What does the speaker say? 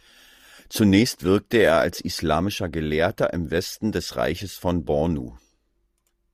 Zunächst wirkte er als islamischer Gelehrter im Westen des Reiches von Bornu.